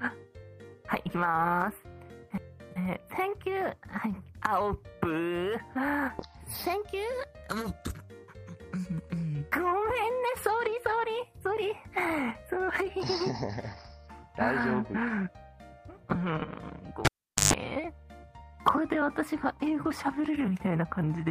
はい、行きます。Thank you, I, あ、おっぷ Thank you, ごめんね、sorry, sorry, sorry, sorry. 大丈夫。うん、ごね。これで私が英語喋れるみたいな感じで、